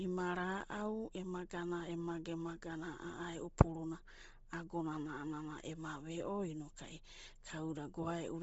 ima ra'au ema gana emaga emaga a'a e'u puruna agonana ema ga ema ve'o inokai, kauda goae'uda